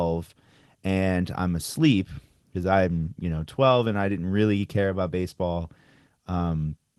and I'm asleep because I'm, you know, 12 and I didn't really care about baseball. Um,